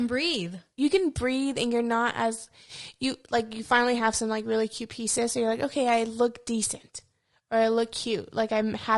breathe. You can breathe and you're not as you like you finally have some like really cute pieces so you're like, "Okay, I look decent." Or I look cute. Like I'm happy